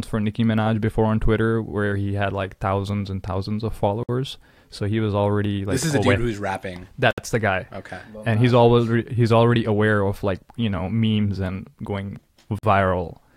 for Nicki Minaj before on Twitter where he had like thousands and thousands of followers. So he was already like. This is a dude who's rapping. That's the guy. Okay. and he's always re- he's already aware of like you know memes and going viral,